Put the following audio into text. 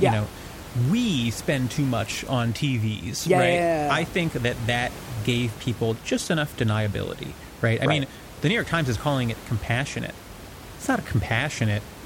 yeah. you know, we spend too much on TVs, yeah. right? I think that that gave people just enough deniability, right? I mean, the New York Times is calling it compassionate. It's not a compassionate